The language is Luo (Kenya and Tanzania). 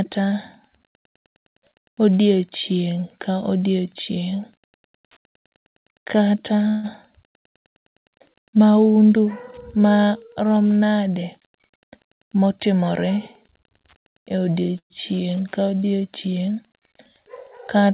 kata odiochieng' ka odiochieng' kata maundu marom nade motimore odiochieng' ka odiochieng' kata